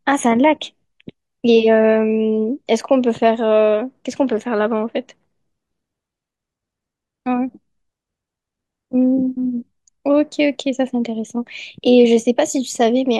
Ah, c'est un lac. Et euh, est-ce qu'on peut faire... euh, Qu'est-ce qu'on peut faire là-bas, en fait? Ouais. Hmm. Ok, ok, ça c'est intéressant. Et je sais pas si tu savais, mais